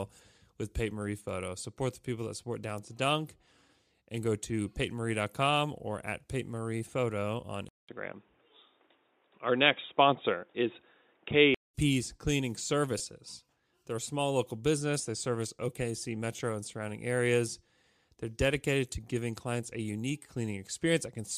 with Pate Marie Photo. Support the people that support Down to Dunk and go to patemarie.com or at Pate Marie Photo on Instagram. Our next sponsor is KP's Cleaning Services. They're a small local business. They service OKC Metro and surrounding areas. They're dedicated to giving clients a unique cleaning experience. I can